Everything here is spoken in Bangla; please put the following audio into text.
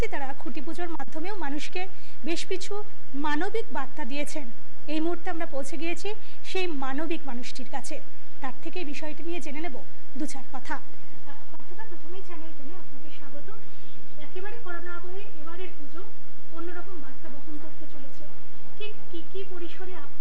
তারা খুঁটি পুজোর মাধ্যমেও মানুষকে বেশ কিছু মানবিক বার্তা দিয়েছেন এই মুহূর্তে আমরা পৌঁছে গিয়েছি সেই মানবিক মানুষটির কাছে তার থেকে বিষয়টি নিয়ে জেনে নেব দু চার কথা পার্থদা প্রথমেই চ্যানেল আপনাকে স্বাগত একেবারে করোনা আবহে এবারের পুজো অন্যরকম বার্তা বহন করতে চলেছে ঠিক কী কী পরিসরে আপনারা